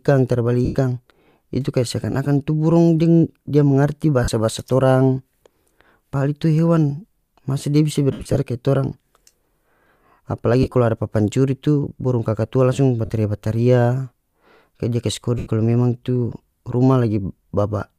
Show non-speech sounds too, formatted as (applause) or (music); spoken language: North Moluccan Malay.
ikan tara bali ikan itu kaya seakan-akan tu burung deng dia mangarti bahasa-bahasa torang padahal itu hewan masa dia bisa berbicara kaya torang apalagi kalu ada papancuri itu burung kakatua langsung bataria-bataria kaya dia kas kode kalu memang tu rumah lagi (hesitation)